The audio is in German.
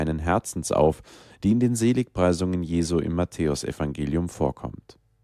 reinen Herzens auf, die in den Seligpreisungen Jesu im Matthäusevangelium vorkommt